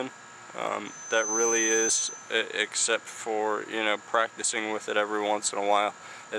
Um, that really is, except for, you know, practicing with it every once in a while, that